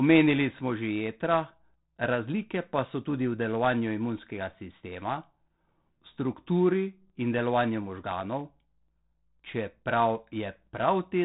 Omenili smo že jetra, razlike pa so tudi v delovanju imunskega sistema, v strukturi in delovanju možganov, čeprav je prav te